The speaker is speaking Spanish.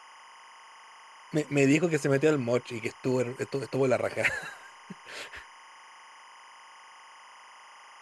Me, me dijo que se metió al moch y que estuvo, her- estuvo, estuvo la raja.